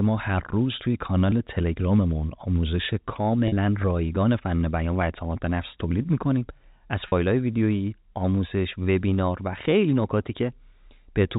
ما هر روز توی کانال تلگراممون آموزش کاملا رایگان فن بیان و اعتماد به نفس تولید میکنیم از فایل های ویدیویی، آموزش، وبینار و خیلی نکاتی که بهتون